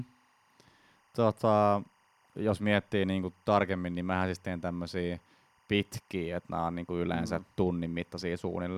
Tota, jos miettii niin kuin tarkemmin, niin mähän siis teen tämmöisiä pitkiä, että nämä on niin kuin yleensä mm. tunnin mittaisia suunnilleen.